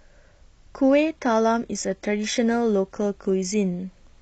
Kuih Talam IS A Traditional Local Cuisine